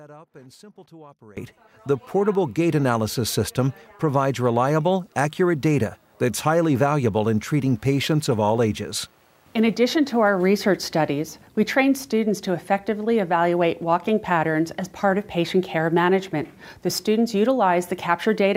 up and simple to operate, the portable gait analysis system provides reliable, accurate data that's highly valuable in treating patients of all ages. In addition to our research studies, we train students to effectively evaluate walking patterns as part of patient care management. The students utilize the capture data